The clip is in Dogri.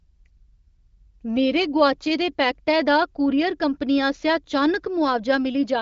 मेरे गोआचे दे पैकटै दा कूरियर कंपनी आसेआ चानक मुआवजा मिली